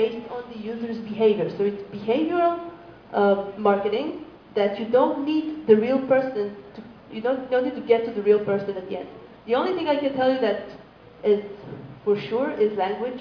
based on the user's behavior. So it's behavioral uh, marketing that you don't need the real person to, you don't, don't need to get to the real person at the end. The only thing I can tell you that is for sure is language.